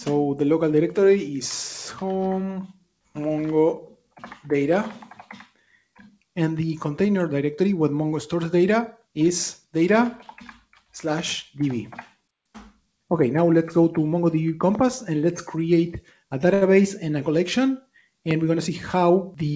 So the local directory is home mongo data and the container directory where mongo stores data is data slash db. Okay, now let's go to MongoDB Compass and let's create a database and a collection and we're going to see how the